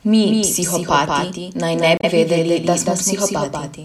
Mi, psihopati, naj ne vedeli, da smo psihopati.